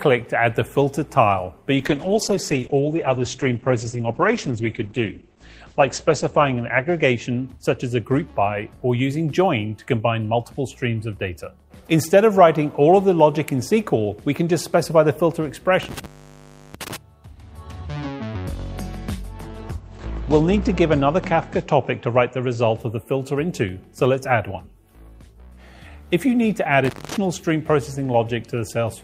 click to add the filter tile, but you can also see all the other stream processing operations we could do like specifying an aggregation such as a group by or using join to combine multiple streams of data. Instead of writing all of the logic in SQL, we can just specify the filter expression. We'll need to give another Kafka topic to write the result of the filter into, so let's add one. If you need to add additional stream processing logic to the Salesforce